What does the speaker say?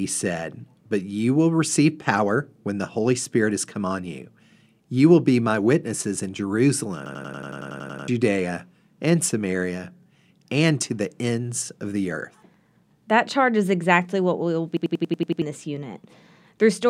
he said, But you will receive power when the Holy Spirit has come on you. You will be my witnesses in Jerusalem, Judea and Samaria, and to the ends of the earth. That charge is exactly what we will be this unit. Through